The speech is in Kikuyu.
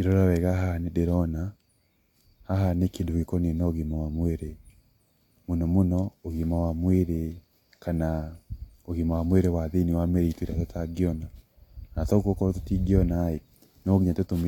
Ngĩrora wega haha nĩndĩrona, haha nĩ kĩndũ gĩkonie na ũgima wa mwĩrĩ. Mũno mũno ũgima wa mwĩrĩ kana ũgima wa mwĩrĩ wa thĩ-inĩ wa mĩrĩ itũ ĩrĩa tũtangíona na toguo okorwo tũtingiona ĩ nonginya tũtũmĩre